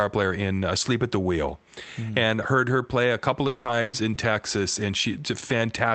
player in uh, Sleep at the Wheel, mm and heard her play a couple times in Texas, and she's a fantastic